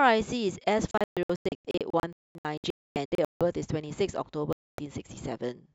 I C is S five zero six eight one three nine J and date of birth is twenty six October nineteen sixty seven